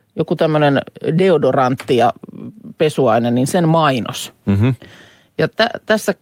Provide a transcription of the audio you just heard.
joku tämmöinen deodorantti ja pesuaine, niin sen mainos. Mm-hmm. Ja t- tässä